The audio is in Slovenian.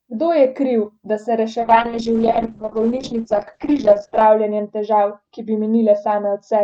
Kdo je kriv, da se reševanje življenj v bolnišnicah križa z zdravljenjem težav, ki bi minile same od